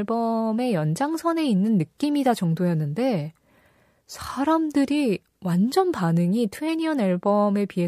앨범의 연장선에 있는 느낌이다 정도였는데 사람들이 완전 반응이 트웬니언 앨범에 비해서